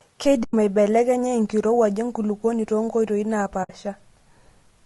Keidim aibelekenya enkirowuaj enkulukuoni toonkoitoi naapasha.